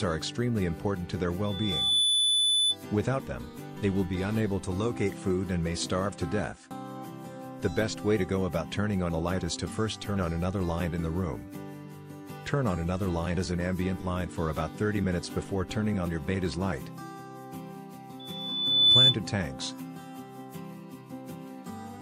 are extremely important to their well-being. Without them, they will be unable to locate food and may starve to death. The best way to go about turning on a light is to first turn on another light in the room. Turn on another light as an ambient light for about 30 minutes before turning on your betta's light. Planted tanks